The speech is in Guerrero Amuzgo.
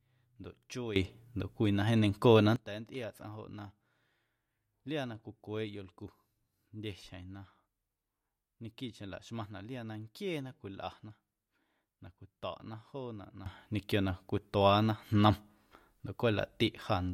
ndoꞌ chuee ndoꞌ cwii na jeeⁿ neiⁿncooꞌ na nnda̱a̱ nntꞌiaaꞌ tsꞌaⁿ joꞌ na liaa na cwicueeꞌ yolcu jndye xjeⁿ na ñequiiꞌcheⁿ laxmaⁿnaꞌ liaa na nquieena cwilꞌana na cwito̱ꞌna joonaꞌ ñequio na cwituaana jnom laꞌtiꞌ